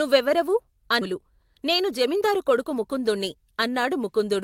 నువ్వెవరవు ? బంధువులు. నేను జమీందారు కొడుకు ముకుందుణ్ణి ! అన్నాడు ముకుందుడు.